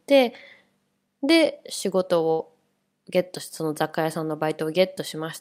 てで仕事をゲットしその雑貨屋さんのバイトをゲットしまし